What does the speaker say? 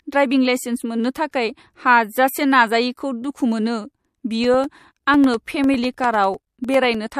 Driving licence मोन्नो थाखाय हाजासे नाजायैखौ दुखु मोनो। बियो आंनो फेमिलि कारआव बेरायनो